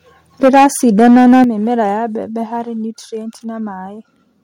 rĩracindana na mĩmera ya mbembe harĩ niutrienti na maĩ.